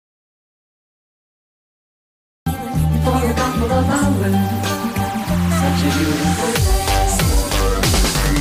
for a couple of hours. Such a beautiful day.